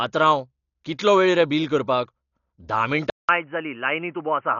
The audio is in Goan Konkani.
पात्रांव, कितलो वेळ रे बील करपाक. धा मिण्टां मायज जालीं लायनींत उबो आसा हांव.